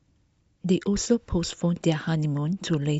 they also postponed their honeymoon to